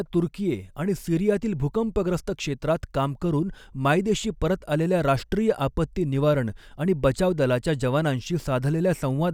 तुर्कीए आणि सिरियातील भूकंपग्रस्त क्षेत्रात काम करून मायदेशी परत आलेल्या राष्ट्रीय आपत्ती निवारण आणि बचाव दलाच्या जवानांशी साधलेल्या संवादाचे